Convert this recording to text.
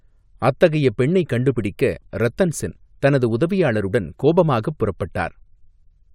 அத்தகைய பெண்ணைக் கண்டுபிடிக்க ரத்தன் சென் தனது உதவியாளருடன் கோபமாகப் புறப்பட்டார்.